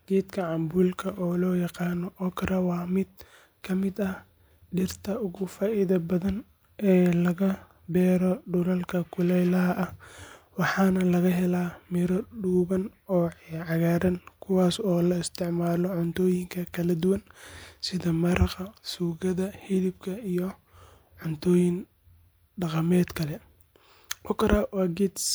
Geedka cambuulka oo loo yaqaan okra waa mid ka mid ah dhirta ugu faa’iidada badan ee laga beero dhulalka kulaylaha ah, waxaana laga helaa miro dhuuban oo cagaaran kuwaas oo loo isticmaalo cuntooyin kala duwan sida maraq, suugada hilibka, iyo cuntooyin dhaqameed kale. Okra waa geed